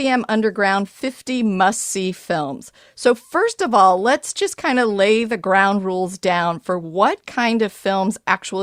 Underground 50 Must See Films. So, first of all, let's just kind of lay the ground rules down for what kind of films actually